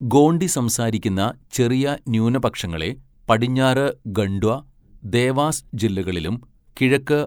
gondii സംസാരിക്കുന്ന ചെറിയ ന്യൂനപക്ഷങ്ങളെ പടിഞ്ഞാറ് ഖണ്ട്വ, ദേവാസ് ജില്ലകളിലും കിഴക്ക്